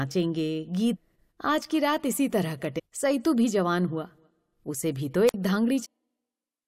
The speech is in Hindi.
नाचेंगे गीत आज की रात इसी तरह कटेगी सैतु भी जवान हुआ उसे भी तो एक धांगड़ी